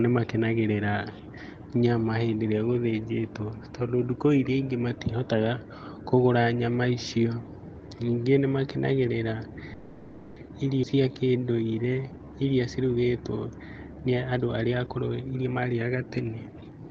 nĩ makenagĩrĩra, nyama hĩndĩ ĩrĩa gũthĩnjĩtwo, tondũ ndukũ iria ingĩ matihotaga kũgũra nyama icio. Ningĩ nĩ makenagĩrĩea, irio cia kĩndũire iria cirũgĩtwo nĩ andũ arĩa akũrũ iria marĩaga tene